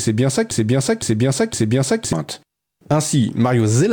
pointe. Ainsi, Mario Zelaya,